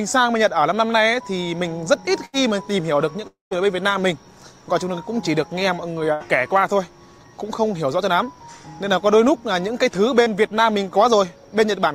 sang bên Nhật ở năm năm nay ấy, thì mình rất ít khi mà tìm hiểu được những cái ở bên Việt Nam mình còn chúng cũng chỉ được nghe mọi người à, kể qua thôi cũng không hiểu rõ cho lắm nên là có đôi lúc là những cái thứ bên Việt Nam mình có rồi bên Nhật Bản